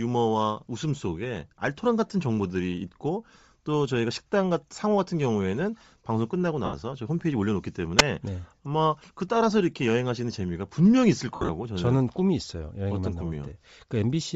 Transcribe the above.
유머와 웃음 속에 알토란 같은 정보들이 있고 또 저희가 식당 같 상호 같은 경우에는 방송 끝나고 나서 저희 홈페이지 올려놓기 때문에 네. 아마 그 따라서 이렇게 여행하시는 재미가 분명히 있을 거라고 저는 저는 꿈이 있어요 여행 어떤 꿈이요? 때. 그 MBC에서